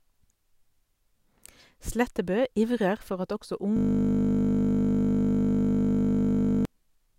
Slettebø ivrer for at også